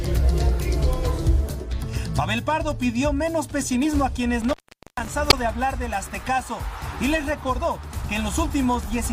Pavel Pardo pidió menos pesimismo a quienes cansado de hablar del aztecaso y les recordó que en los últimos